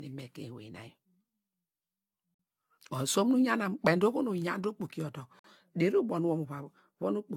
mi ivom ekein ewey na yor osom nu yanam kpeiny dor oho nu uyan te okpoki yor dor deri ubo nu mu vun okpoki